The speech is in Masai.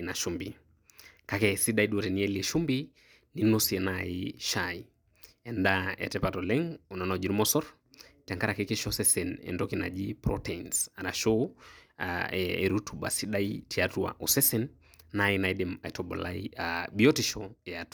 ina shumbi kake sidai duo shumbi ninosie naayi shai endaa etipat oleng' kuna tokitin naaji ilmosor tenkaraki kisho osesen entoki naji proteins arashu erutuba sidai tiatua osesen naaji nadim aitubulai biotisho eetua